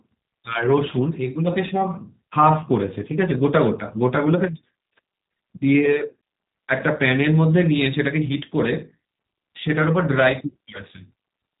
আর রসুন এগুলোকে সব হাফ করেছে ঠিক আছে গোটা গোটা গোটাগুলোকে দিয়ে একটা প্যানের মধ্যে নিয়ে সেটাকে হিট করে সেটার উপর ড্রাই কুক করেছে